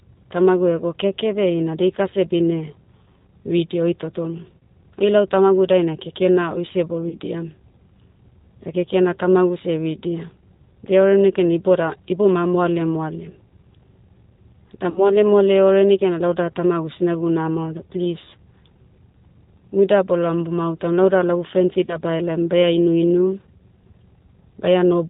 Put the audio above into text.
Tamagu ego keke beh heina daika seh beine, ridia oi totom. Oi lau tamagu dainai keke na oise boridiam. Da keke na tamagu seh ridia. Eore negen iboda- iboma amoalemoalem. Da moale moale eore negene lauda tamagu sinagu namaorodia please, muida bolaom bomautam lauda lagu frens ida bahelaim baia inuinu, baia nohoboum